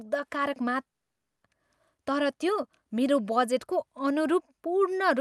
मुग्धकारक मात्रै तर त्यो मेरो बजेटको अनुरूप पूर्णरूपमा